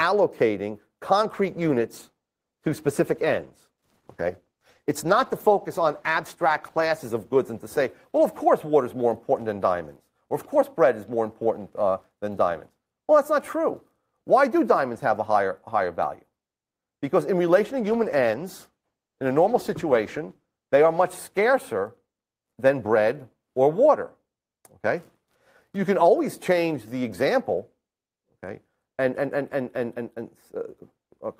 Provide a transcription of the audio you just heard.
allocating concrete units to specific ends. Okay? It's not to focus on abstract classes of goods and to say, well, of course water is more important than diamonds, or of course bread is more important uh, than diamonds. Well, that's not true. Why do diamonds have a higher, higher value? Because in relation to human ends, in a normal situation, they are much scarcer than bread or water. Okay? You can always change the example, okay, and, and, and, and, and, and, and uh, come